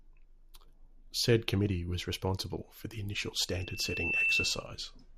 Said committee was responsible for the initial standard setting exercise.